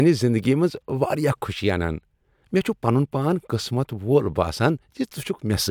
زندگی منز واریاہ خوشی انان۔ مےٚ چھ پنن پان قسمت وول باسان ز ژٕ چھکھ مےٚ